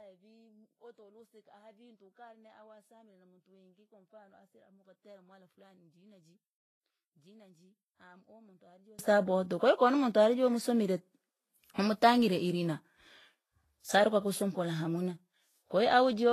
vii mu- wotolusika aha viintu ukarine awe asamire na muntu wingi kwamfano asire amu nkatera mwala fulani njii na njii, jii na jii. Aaha umuntu ari joo siaboha tuku. Kwahiyo koo numuntu alijo musumile umutangire ili- na, saruke kusumpura hamuna. Kwahiyo ahu